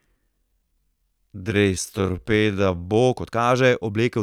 Dres Torpeda bo, kot kaže, oblekel